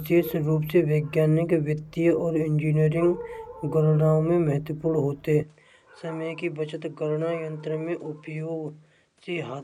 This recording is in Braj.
विशेष रूप से वैज्ञानिक व्यक्ति और इंजीनियरिंग गड़नाों में महत्वपूर्ण होते समय की बचत करना। यंत्र उपाय से